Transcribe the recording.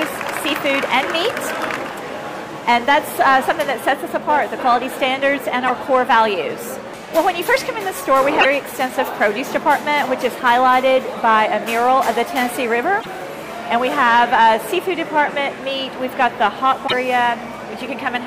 seafood, and meat. And that's uh, something that sets us apart, the quality standards and our core values. Well, when you first come in the store, we have very extensive produce department, which is highlighted by a mural of the Tennessee River. And we have a seafood department, meat, we've got the hot area, which you can come and